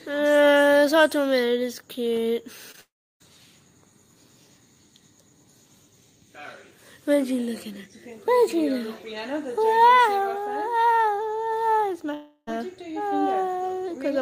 Uh, it's hard to admit, it is cute. where are you looking at Where'd you It's my Because uh, I